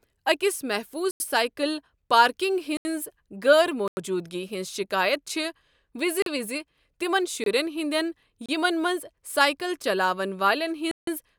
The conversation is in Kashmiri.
أکِس محفوٗظ سایکل پارکنٛگ ہنزِ غٲر موجوٗدگی ہِنٛز شِکایت چھےٚ وزِ وزِ تِمن شہرن ہِنٛدیٚن ، یِمن منٛز سایکل چلاون والین ہِنٛز